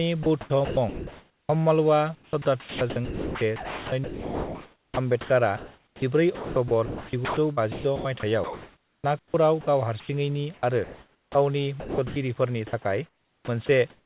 बौद्ध' मंक हम्मालवा सद्दातिसाजों लोगोसे जथुमनायनि उनाव, आम्बेडकरआ 14 अक्टबर 1956 मायथाइयाव नागपुरआव गावहारसिङैनि आरो गावनि मददगिरिफोरनि थाखाय मोनसे